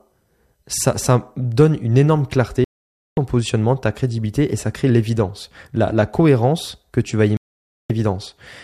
ça, donne une énorme clarté, ton positionnement, ta crédibilité et ça crée l'évidence. La, cohérence que tu vas y l'évidence.